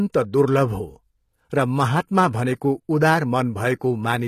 दुर्लभ हो र महात्मा भनेको उदार मन भएको मानिस